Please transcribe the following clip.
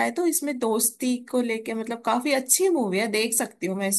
जाए तो इसमें दोस्ती को लेके मतलब काफी अच्छी मूवी है देख सकती हूँ मैं